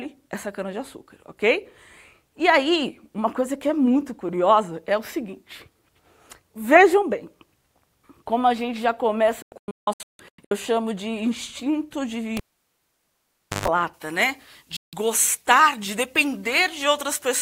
essa cana de açúcar, OK? E aí, uma coisa que é muito curiosa é o seguinte. Vejam bem, como a gente já começa com o nosso, eu chamo de instinto de, lata né? De gostar, de depender de outras